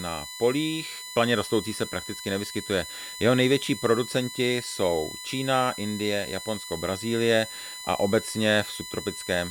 na polích, plně rostoucí se prakticky nevyskytuje. Jeho největší producenti jsou Čína, Indie, Japonsko, Brazílie a obecně v subtropickém